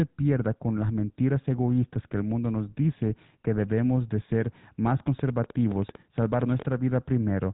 pierda con las mentiras egoístas que el mundo nos dice que debemos de ser más conservativos, salvar nuestra vida primero